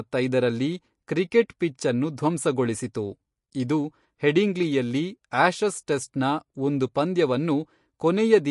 ಎಪ್ಪತ್ತೈದರಲ್ಲಿ cricket pitch ಅನ್ನು ಧ್ವಂಸಗೊಳಿಸಿತು, ಇದು ಹೆಡಿಂಗ್ಲಿಯಲ್ಲಿ ಆಶಸ್ ಟೆಸ್ಟ್ನ ಒಂದು ಪಂದ್ಯವನ್ನು ಕೊನೆಯ